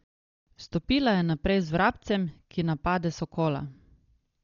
Stopila je naprej z Vrabcem, ki napade sokola.